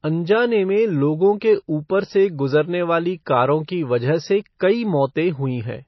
अनजाने में लोगों के ऊपर से गुजरने वाली कारों की वजह से कई मौतें हुई हैं।